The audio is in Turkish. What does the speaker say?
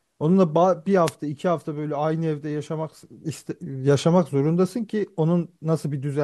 onunla ba- bir hafta, iki hafta böyle aynı evde yaşamak iste- yaşamak zorundasın ki onun nasıl bir düzende